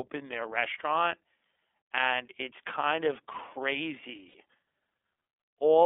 their restaurant, and it's kind of crazy. All